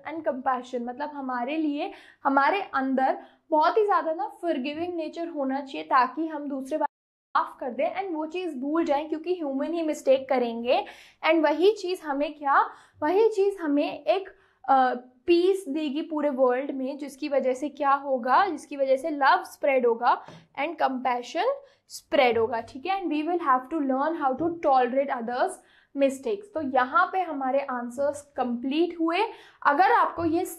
and compassion मतलब हमारे लिए हमारे अंदर बहुत ही ज़्यादा ना फॉरगिविंग नेचर होना चाहिए ताकि हम दूसरे वाले माफ़ कर दें एंड वो चीज़ भूल जाएं क्योंकि ह्यूमन ही मिस्टेक करेंगे एंड वही चीज़ हमें क्या वही चीज़ हमें एक पीस uh, देगी पूरे वर्ल्ड में जिसकी वजह से क्या होगा जिसकी वजह से लव स्प्रेड होगा एंड कंपैशन स्प्रेड होगा ठीक है and we will have to learn how to tolerate others mistakes तो यहाँ पे हमारे आंसर्स कंप्लीट हुए अगर आपको ये